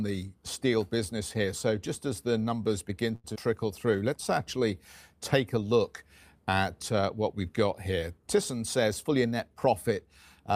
the steel business here. So, just as the numbers begin to trickle through, let's actually take a look at uh, what we've got here. Thyssen says full year net profit